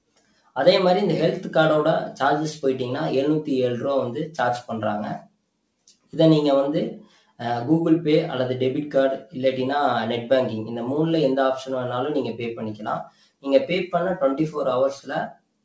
அதே மாதிரி இந்த ஹெல்த் கார்டோட சார்ஜஸ் போயிட்டிங்கன்னா எழுநூற்றி ஏழு ரூபா வந்து சார்ஜ் பண்ணுறாங்க இதை நீங்கள் வந்து கூகுள் பே அல்லது டெபிட் கார்டு இல்லாட்டினா நெட் பேங்கிங் இந்த மூணில் எந்த ஆப்ஷன் வேணாலும் நீங்கள் பே பண்ணிக்கலாம் நீங்கள் பே பண்ண டுவெண்ட்டி ஃபோர் ஹவர்ஸில்